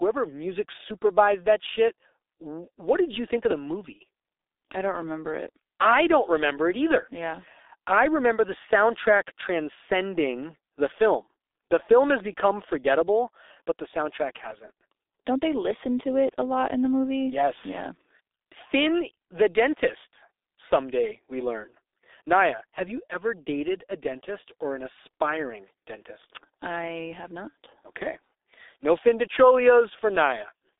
whoever music supervised that shit, what did you think of the movie? I don't remember it. I don't remember it either. Yeah. I remember the soundtrack transcending the film. The film has become forgettable, but the soundtrack hasn't. Don't they listen to it a lot in the movie? Yes. Yeah. Finn the dentist, someday we learn. Naya, have you ever dated a dentist or an aspiring dentist? I have not. Okay. No fin de Findatrolios for Naya.